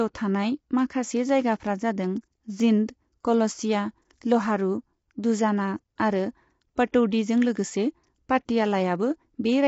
थानाय माखासे जायगाफ्रा जादों जीन्द, कलसिया, ल'हारू, दुजाना आरो पाटौदीजों लोगोसे पाटियालायाबो बे